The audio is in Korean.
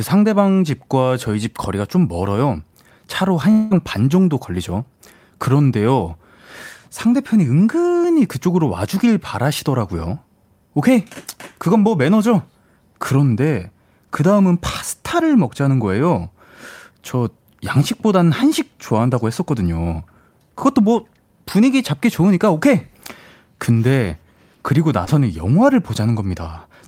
상대방 집과 저희 집 거리가 좀 멀어요. 차로 1시간 반 정도 걸리죠. 그런데요, 상대편이 은근히 그쪽으로 와주길 바라시더라고요. 오케이, 그건 뭐 매너죠. 그런데 그 다음은 파스타를 먹자는 거예요. 저 양식보단 한식 좋아한다고 했었거든요. 그것도 뭐 분위기 잡기 좋으니까 오케이. 근데 그리고 나서는 영화를 보자는 겁니다.